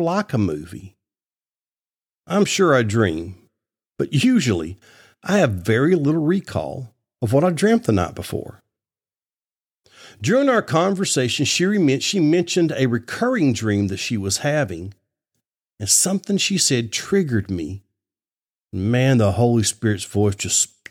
like a movie. I'm sure I dream, but usually I have very little recall of what I dreamt the night before. During our conversation, she, rem- she mentioned a recurring dream that she was having, and something she said triggered me. Man, the Holy Spirit's voice just